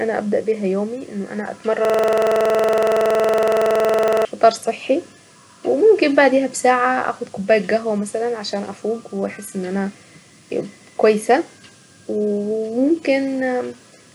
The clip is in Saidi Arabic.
انا ابدأ بها يومي اني انا اتمرن فطار صحي وممكن بعديها بساعة اخد كوباية قهوة مثلا عشان افوق واحس ان انا كويسة وممكن